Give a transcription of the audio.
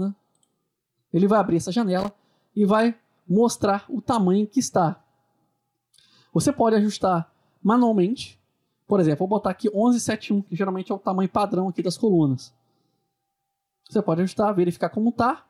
Ele vai abrir essa janela e vai mostrar o tamanho que está. Você pode ajustar manualmente. Por exemplo, vou botar aqui 1171, que geralmente é o tamanho padrão aqui das colunas. Você pode ajustar, verificar como está